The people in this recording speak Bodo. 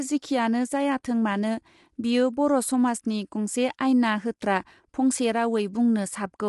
जेखियानो जायाथों मानो बियो बर समाजनि गंसे आयना होत्रा फंसे रावै बुंनो साबगौ.